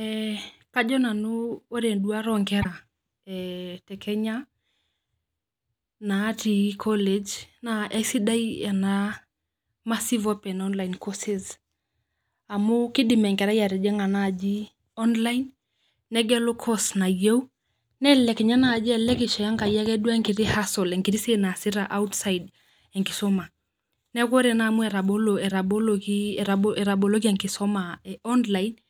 Ee kajo nanu ore enduata onkera te kenya natii college na sidai ena massive open kenya courses[cs[ amu kidim enkerai atijinga nai online negelu course nayieu nelelek nye nai isho Enkai enkiti [cs[hustle enkiti siai naasita enkisum neaku ore na amu entaboluokienkisuma e online na